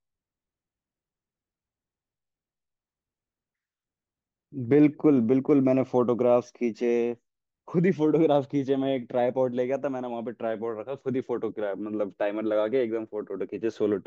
बिल्कुल बिल्कुल मैंने फोटोग्राफ्स खींचे खुद ही फोटोग्राफ खींचे मैं एक ट्राईपॉड ले गया था मैंने वहां पे ट्राईपॉड रखा खुद ही फोटोग्राफ मतलब टाइमर लगा के एकदम फोटो वोटो खींचे सोलो